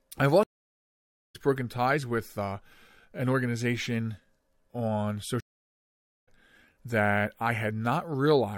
I've also broken ties with uh, an organization on social that I had not realized